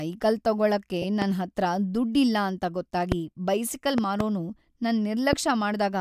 cycle ತಗೋಳಕ್ಕೆ ನನ್ ಹತ್ರ ದುಡ್ ಇಲ್ಲ ಅಂತ ಗೊತ್ತಾಗಿ ಬೈಸಿಕಲ್ ಮಾರೋನು ನನ್ ನಿರ್ಲಕ್ಷ ಮಾಡ್ದಾಗ